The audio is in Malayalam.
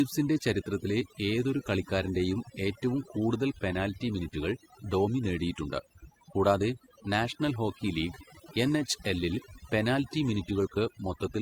ലീഫ്സിന്റെ ചരിത്രത്തിലെ ഏതൊരു കളിക്കാരന്റെയും ഏറ്റവും കൂടുതൽ പെനാൽറ്റി മിനിറ്റുകൾ ഡോമി നേടിയിട്ടുണ്ട്, കൂടാതെ national hockey league N H എല്ലിൽ പെനാൽറ്റി മിനിറ്റുകൾക്ക് മൊത്തത്തിൽ